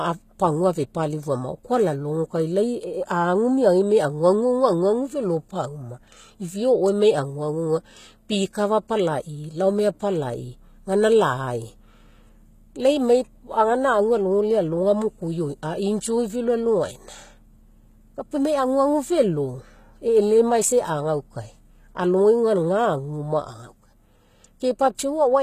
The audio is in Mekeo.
pagaua afepalifua ma oko alalogo, kai lai agu imaiagai aguagu aguagu felo pauma iviaoi o'oae emai aguagu auga, pikafa apalaii laomai apalaii gaina lai. Lai gaina agu alogai alogama oko ioina. a'enjoy felo alogaina. Ga puo emai aguagu felo, eelelamaisai eagaukau alogai auga ga agu oma agaukae, ke papiau ao